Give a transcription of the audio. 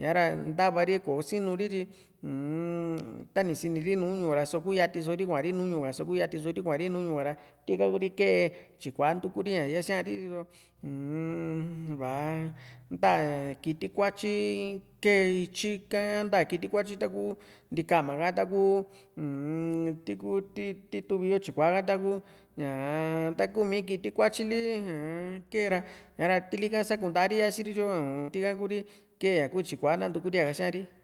ña´ra ntava ri kò´o sinuri uu-n tani siniri nu ñu´u ra ku yati siri kuari nùù ñu´u so kuyati so ri kuari nùù ñu´u ra tika kuu ri kee tyikua ntukuri ña yasia´ri ri´so uu-n va´a ntaa kiti kuatyii kee ityi ti´ha nta kiti kuatyi taku nti´kama ha taku uu-n tiku ti ti tuvi yo tyikua taku ñaa takuu mii kiti kuatyi li ñaa kee ra ña´ra tili ka sakuntari yasi ri tyu uu-n tika ku ri kee ña ku tyikua nantukuri´a kasia´ri